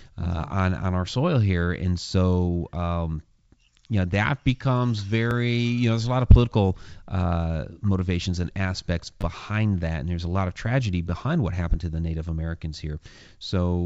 uh, on on our soil here, and so um, you know that becomes very you know there's a lot of political uh, motivations and aspects behind that, and there's a lot of tragedy behind what happened to the Native Americans here. So